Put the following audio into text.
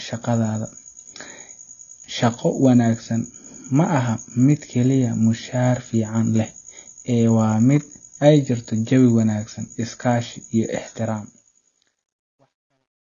shaqadaada. Shaqo wanaagsan ma aha mid kaliya mushahar fiican leh, ee waa mid ay jirto jawi wanaagsan, iskaashi, iyo ixtiraam. Wax kale